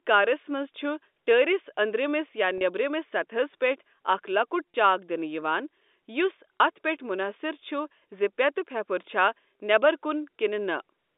کارس منٛز چُھ ٹٲرِس أنٛدرِمِس یا نیٚبرِمِس سطحس پیٚٹھ اَکھ لۄکُٹ چاک دِنہٕ یِوان، یُس اَتھ پیٚٹھ مُنحصر چُھ زِ پٮ۪تہٕ پھیٚپُھر چھا نیبر کُن کِنہٕ نہ۔